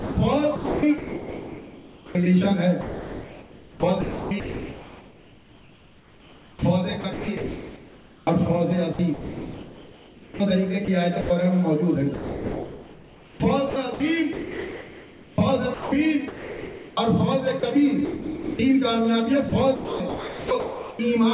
फौज में भी कंडीशन है फौज मुबीन फौज कबीर और फौज अजीम तीनों तरीके की आयत कुरान में मौजूद है फौज अजीम फौज मुबीन और फौज कबीर तीन कामयाबियां फौज वाले यानी जो ईमान